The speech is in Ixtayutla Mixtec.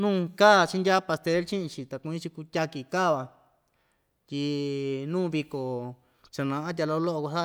nuu kaa chindya pastel chiꞌin‑chi ta kuñi‑chi kutyaki kaa‑van tyi nu viko chanaꞌa tya loꞌo loꞌo kuasaꞌa‑chi